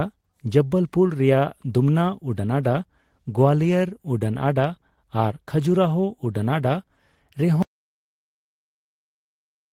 ᱡᱚᱵᱽᱵᱚᱞᱯᱩᱨ ᱨᱮᱭᱟᱜ ᱫᱩᱢᱱᱟ ᱩᱰᱟᱹᱱ ᱟᱰᱟ, ᱜᱳᱣᱟᱞᱤᱭᱚᱨ ᱩᱰᱟᱹᱱ ᱟᱰᱟ ᱟᱨ ᱠᱷᱟᱡᱩᱨᱟᱦᱳ ᱩᱰᱟᱹᱱ ᱟᱰᱟ ᱨᱮᱦᱚᱸ